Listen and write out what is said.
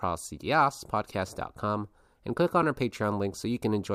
crosscdspodcast.com, and click on our Patreon link so you can enjoy